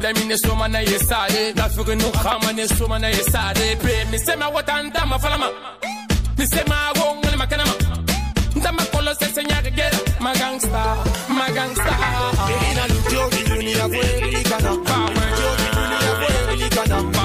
mine soma na yesade nafiri no khama ne soma na yesade pe misema wotanda mafalama misema wongole makanama ntama kolo sese nyaka gera magangsta magangsta